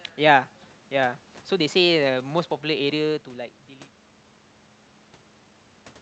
ya ya so they say the most popular area to like deliver to do this food delivery is like c_b_d